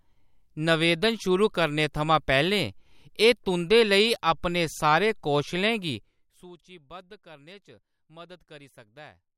नवेदन शुरू करने थमां पैह्‌‌‌लें एह्‌‌ तुंʼदे लेई अपने सारे कौशलें गी सूचीबद्ध करने च मदद करी सकदा ऐ।